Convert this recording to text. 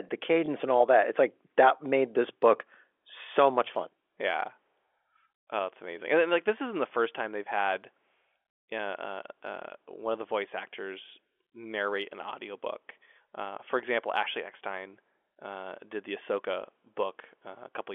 the cadence and all that. It's like that made this book so much fun. Yeah, oh, it's amazing. And then, like this isn't the first time they've had, uh, uh, uh one of the voice actors narrate an audiobook. Uh, for example, Ashley Eckstein uh, did the Ahsoka book uh, a couple